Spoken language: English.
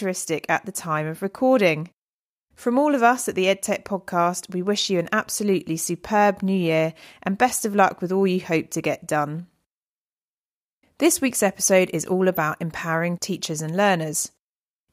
futuristic at the time of recording. From all of us at the EdTech Podcast, we wish you an absolutely superb new year and best of luck with all you hope to get done. This week's episode is all about empowering teachers and learners.